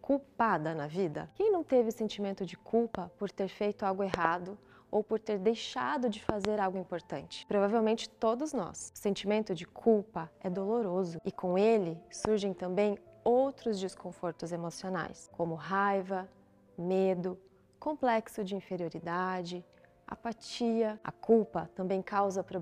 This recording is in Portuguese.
culpada na vida? Quem não teve sentimento de culpa por ter feito algo errado ou por ter deixado de fazer algo importante? Provavelmente todos nós. O sentimento de culpa é doloroso e com ele surgem também outros desconfortos emocionais, como raiva, medo, complexo de inferioridade, apatia. A culpa também causa